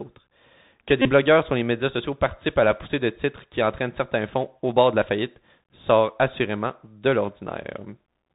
autres. Que des blogueurs sur les médias sociaux participent à la poussée de titres qui entraînent certains fonds au bord de la faillite sort assurément de l'ordinaire.